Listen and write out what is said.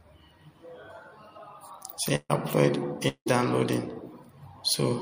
Say Android is downloading. So